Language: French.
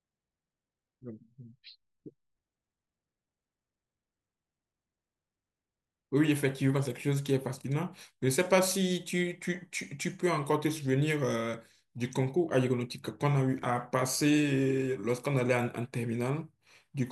bien. Oui, effectivement, c'est quelque chose qui est fascinant. Je ne sais pas si tu, tu, tu, tu peux encore te souvenir euh, du concours aéronautique qu'on a eu à passer lorsqu'on allait en, en terminale. Du